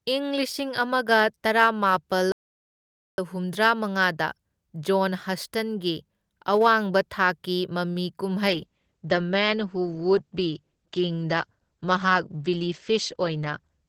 ꯏꯪ ꯂꯤꯁꯤꯡ ꯑꯃꯒ ꯇꯔꯥꯃꯥꯄꯜ ꯍꯨꯝꯗ꯭ꯔꯥꯃꯉꯥꯗ, ꯖꯣꯟ ꯍꯁꯇꯟꯒꯤ ꯑꯋꯥꯡꯕ ꯊꯥꯛꯀꯤ ꯃꯃꯤ ꯀꯨꯝꯍꯩ the man who would be ꯀꯤꯡꯗ, ꯃꯍꯥꯛ ꯕꯤꯂꯤ ꯐꯤꯁ ꯑꯣꯏꯅ ꯁꯛꯇꯝ